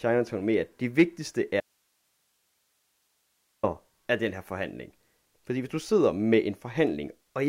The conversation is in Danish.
Chinatown med, at det vigtigste er, rigere af den her forhandling. Fordi hvis du sidder med en forhandling, og I